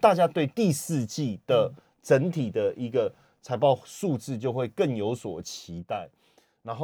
大家对第四季的整体的一个财报数字就会更有所期待，然